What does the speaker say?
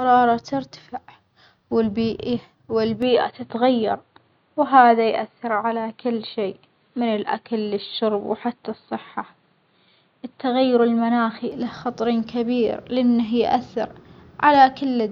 الحرارة ترتفع والبيئي والبيئة تتغير وهذا يأثر على كل شي من الأكل للشرب وحتى الصحة، التغير المناخي له خطر كبير لأنه يأثر على كل